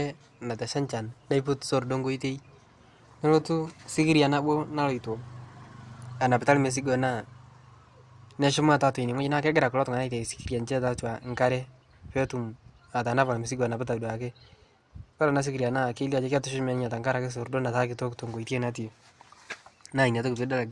nateshaa nchaan neipuut soordo nkotei nolutuu sikiria naboo nailotoo anapitaa msigoo naa neshumaa te atua newueji, naa kegira kuloo ltung'ana aiteei sikiria enchee te atua nkaare pee etuum atanapaa msigoo lonapitaa duake. Idool ana sikiria na keileo ajoo ketushuumee ninyee tang'araki soordoo nataa kitook te nkotei natii . Naa enia ntokii pii idool